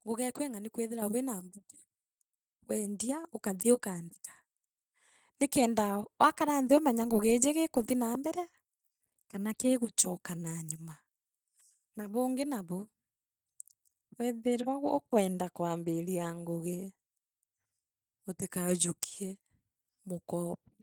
ngugi eku ung’ani ung’ani kwithia wina mbuku wendia ukathi ukaandika nikienda waakara nthi amenya ngugi iiji geekuthi na mbere kana keeguchoka na nyuma aah naa bungi nabu weethirwa gookwenda kwaambiria ngugi utikajakie mukepo